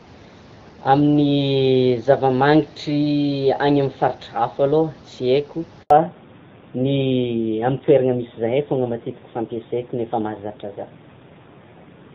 Amin'ny zava-manitra any amin'ny faritra aloha tsy haiko fa ny amin'ny toerana misy zahay faona matetika fampesaiko ny efa mahazatra za.